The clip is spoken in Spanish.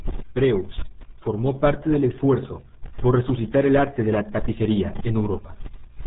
Preux formó parte del esfuerzo por resucitar el arte de la tapicería en Europa.